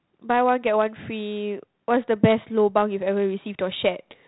buy one get one free what's the best lobang you've ever received or shared